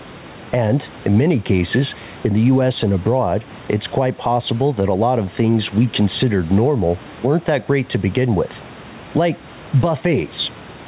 And in many cases, in the US and abroad, it's quite possible that a lot of things we considered normal weren't that great to begin with. Like buffets.